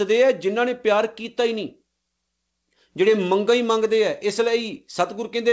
ਦਿਸਦੇ ਆ ਜਿਨ੍ਹਾਂ ਨੇ ਪਿਆਰ ਕੀਤਾ ਹੀ ਨਹੀਂ ਜਿਹੜੇ ਮੰਗਾ ਹੀ ਮੰਗਦੇ ਐ ਇਸ ਲਈ ਸਤਿਗੁਰ ਕਹਿੰਦੇ